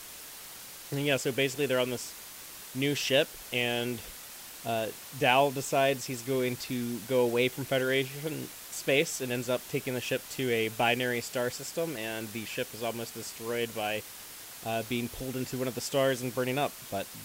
And yeah, so basically they're on this new ship, and uh, Dal decides he's going to go away from Federation space and ends up taking the ship to a binary star system, and the ship is almost destroyed by uh, being pulled into one of the stars and burning up. But